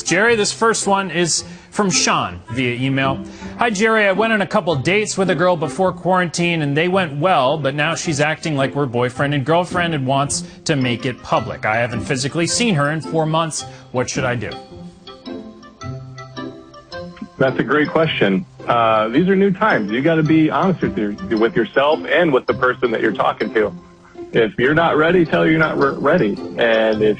Jerry, this first one is from Sean via email. Hi, Jerry. I went on a couple dates with a girl before quarantine, and they went well, but now she's acting like we're boyfriend and girlfriend and wants to make it public. I haven't physically seen her in four months. What should I do? That's a great question. Uh, these are new times. You got to be honest with, your, with yourself and with the person that you're talking to if you're not ready, tell her you're not re- ready. And if